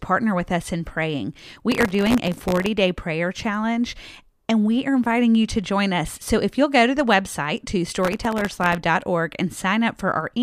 partner with us in praying. We are doing a 40 day prayer challenge, and we are inviting you to join us. So if you'll go to the website to storytellerslive.org and sign up for our